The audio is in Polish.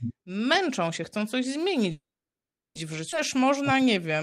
męczą się, chcą coś zmienić w życiu. ileż można, nie wiem,